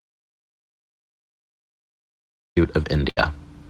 Institute of India.